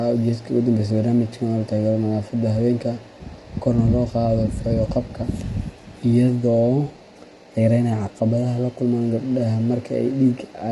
dambeysa barnaamijkan waa in la taageero nadaafadda haweenka, korna loo qaado fayo-qabka, iyadoo la yareynayo caqabadaha ay la kulmaan gabdhaha marka ay dhiigga